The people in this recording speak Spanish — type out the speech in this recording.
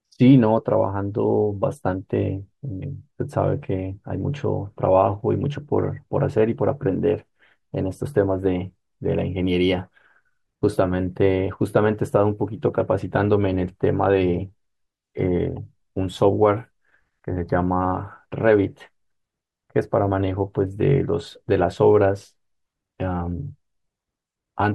Sí, no, trabajando bastante. eh, Usted sabe que hay mucho trabajo y mucho por, por hacer y por aprender en estos temas de, de la ingeniería. Justamente, justamente he estado un poquito capacitándome en el tema de eh, un software que se llama Revit, que es para manejo pues, de los, de las obras. antes